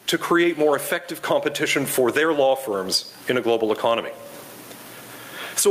to create more effective competition for their law firms in a global economy. So,